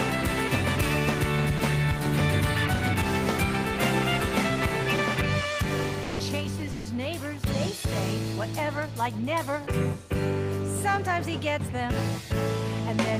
like never. Sometimes he gets them, and then